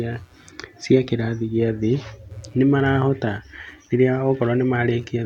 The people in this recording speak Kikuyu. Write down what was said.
cia kĩrathi gĩa thĩĩ, nĩ marahota rĩrĩa okorwo nĩ marĩkia